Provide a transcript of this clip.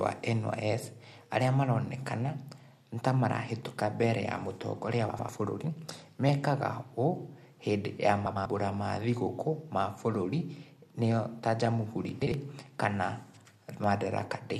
rwa NYS, arĩa maronekana, nítamarahetũka mbeere ya mũtongoria wa bũrũri, mekaga úũ hĩndiĩ ya mabura ma thigũkũ ma bũrũri, nĩo ta Jamhuri day madaraka day.